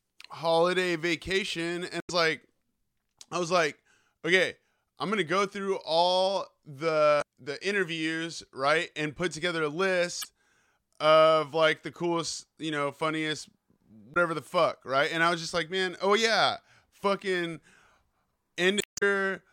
holiday vacation, and like, I was like, okay, I'm gonna go through all the the interviews, right, and put together a list of like the coolest, you know, funniest whatever the fuck, right? And I was just like, man, oh yeah, fucking end year